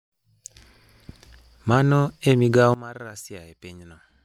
Mano en migawo mar Russia e pinyno.